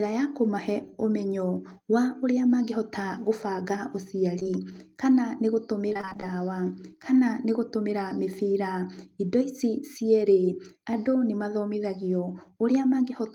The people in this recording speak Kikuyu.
ya kũmahe ũmenyo wa ũrĩa mangĩhota gũbanga ũciari, kana nĩgũtũmĩra ndawa, kana nĩgũtũmĩra mĩbira. Indo ici cierĩ, andũ nĩmathomithagio ũrĩa mangĩhota